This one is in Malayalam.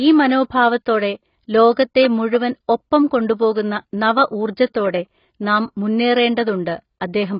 ഈ മനോഭാവത്തോടെ, ലോകത്തെ മുഴുവൻ ഒപ്പം കൊണ്ടുപോകുന്ന നവ ഊർജ്ജത്തോടെ, നാം മുന്നേറേണ്ടതുണ്ട് അദ്ദേഹം